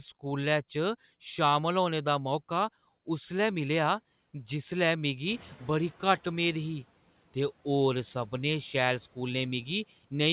स्कूलै च शामल होने दा मौका उसलै मिलेआ जिसलै मिगी बड़ी घट्ट मेद ही ते होर सभनें शैल स्कूलें मिगी नेईं